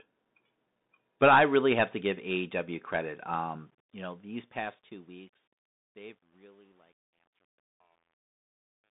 But I really have to give AEW credit. Um, you know, these past two weeks, they've really like answered the call, uh,